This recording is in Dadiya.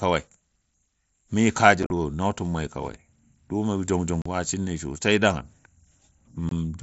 kawai mi kaajəl wo nɔɔtəm mwe kawai. Dʊʊmɔ gə jʊng jʊng wasin ni sosai dəngən